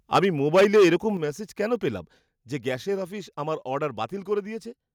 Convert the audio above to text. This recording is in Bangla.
আমি মোবাইলে এরকম মেসেজ কেন পেলাম, যে গ্যাসের অফিস আমার অর্ডার বাতিল করে দিয়েছে!